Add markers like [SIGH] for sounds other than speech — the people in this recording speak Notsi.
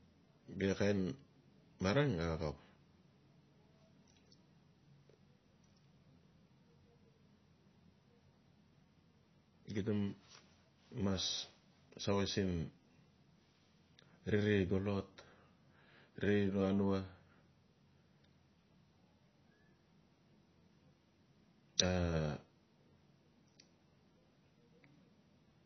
Bia kainmarang axap [HESITATION] gita mas save riri xolot. ri no hanua a-a.